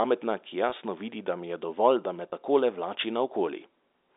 pametna, ki jasno vidi, da mi je dovolj, da me takole vlači naokoli.